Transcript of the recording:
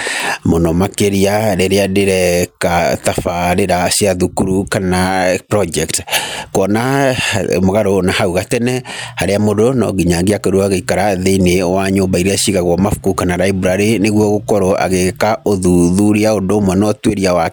mũno makĩria rĩrĩa ndĩreka tabarĩra cia thukuru kana project , kuona mũgarũ na hau gatene harĩa mũndũ no nginya angĩakorirwo agĩikara thĩini wa nyũmba iria cigagwo mabuku kana library nĩgwo gũkorwo agĩĩka ũthuthuria ũndũ ũmwe na ũtwĩria